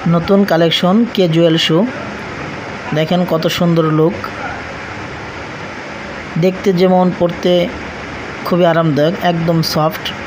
নতুন collection casual শু দেখেন কত সুন্দর লুক দেখতে যেমন পড়তে খুবই আরামদায়ক একদম সফট